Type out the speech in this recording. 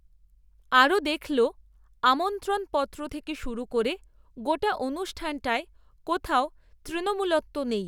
আরও দেখল, আমন্ত্রণপত্র থেকে শুরু করে, গোটা অনুষ্ঠানটায়, কোথাও তৃণমূলত্ব নেই